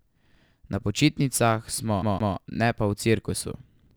Na počitnicah smo, ne pa v cirkusu!